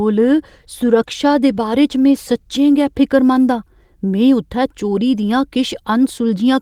कोल सुरक्षा दे बारे च में सच्चें गै फिकरमंद आं, में उत्थै चोरी दियां किश अनसुलझियां